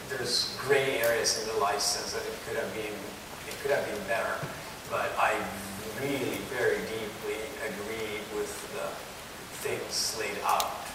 there's gray areas in the license that it could have been it could have been better. But I really very deeply agree with the things laid out